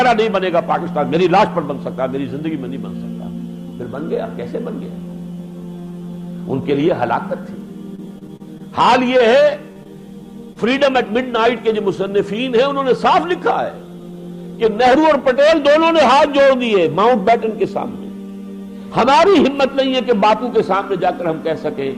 रहा नहीं बनेगा पाकिस्तान मेरी लाश पर बन सकता मेरी जिंदगी में नहीं बन सकता फिर बन गया कैसे बन गया उनके लिए हलाकत थी हाल यह है फ्रीडम एट मिड नाइट के जो मुसनफिन है उन्होंने साफ लिखा है कि नेहरू और पटेल दोनों ने हाथ जोड़ दिए माउंट बैटन के सामने हमारी हिम्मत नहीं है कि बापू के सामने जाकर हम कह सकें